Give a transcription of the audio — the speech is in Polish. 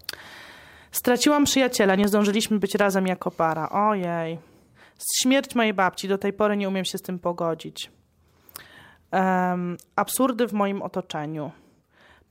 Straciłam przyjaciela, nie zdążyliśmy być razem jako para. Ojej. Śmierć mojej babci, do tej pory nie umiem się z tym pogodzić. Um, absurdy w moim otoczeniu.